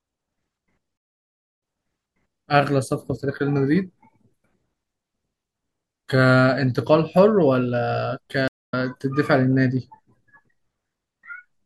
أغلى صفقة في تاريخ ريال مدريد كانتقال حر ولا كتدفع للنادي